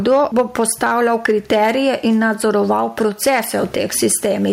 kdo bo postavljal kriterije in nadzoroval procese v teh sistemih?